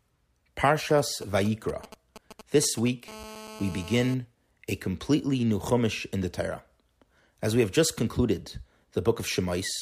Parshas Vayikra. This week, we begin a completely new Chumash in the Torah. As we have just concluded the book of Shemais